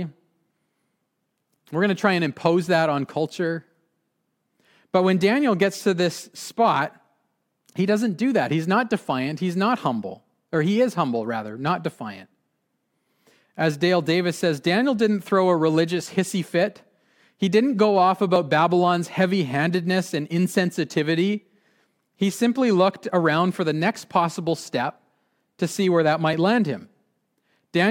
We're going to try and impose that on culture. But when Daniel gets to this spot, he doesn't do that. He's not defiant, he's not humble, or he is humble, rather, not defiant. As Dale Davis says, Daniel didn't throw a religious hissy fit. He didn't go off about Babylon's heavy handedness and insensitivity. He simply looked around for the next possible step to see where that might land him. Daniel